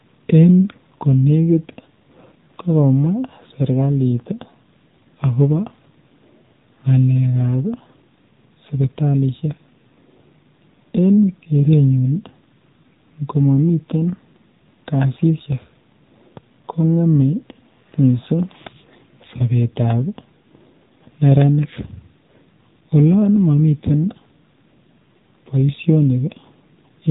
En konekit kokomwa serikalit akobo ng'alekab sipitalishek en kerenyun komamiten kasishek kong'emei mising' sobetab neranik olon mamiten boishonik